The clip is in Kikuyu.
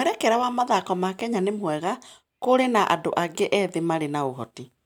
Mwerekera wa mathako ma Kenya nĩ mwega, na kũrĩ na andũ aingĩ ethĩ marĩ na ũhoti.